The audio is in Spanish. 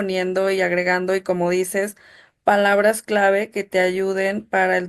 poniendo y agregando y como dices, palabras clave que te ayuden para el